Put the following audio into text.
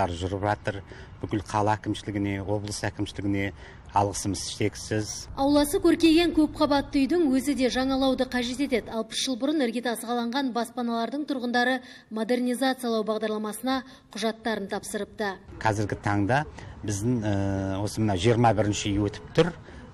жүріп жатыр бүкіл қала әкімшілігіне облыс әкімшілігіне алғысымыз шексіз ауласы көркейген көпқабатты үйдің өзі де жаңалауды қажет етеді алпыс жыл бұрын іргетасы қаланған баспаналардың тұрғындары модернизациялау бағдарламасына құжаттарын тапсырыпты қазіргі таңда біздің ә, осы мына жиырма бірінші үй өтіп тұр